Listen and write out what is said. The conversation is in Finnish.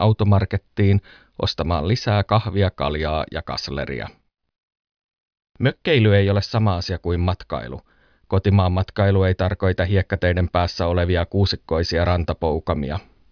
automarkettiin ostamaan lisää kahvia, kaljaa ja kasleria. Mökkeily ei ole sama asia kuin matkailu – Kotimaan matkailu ei tarkoita hiekkateiden päässä olevia kuusikkoisia rantapoukamia.